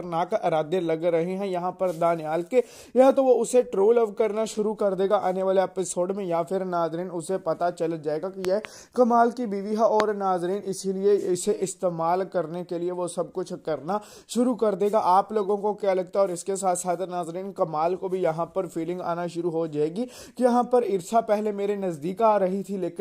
खतरनाक इरादे लग रहे हैं यहाँ पर दानियाल के या तो वो उसे ट्रोल अब करना शुरू कर देगा आने वाले एपिसोड में या फिर नाजरीन उसे पता चल जाएगा कि यह कमाल की बीवी है और नाजरीन इसीलिए इसे इस्तेमाल करने के लिए वो सब कुछ करना शुरू कर देगा आप लोगों को क्या लगता है और इसके साथ साथ नाजरीन कमाल को भी यहाँ पर फीलिंग आना शुरू हो जाएगी कि यहाँ पर ईर्षा पहले मेरे नज़दीक आ रही थी लेकिन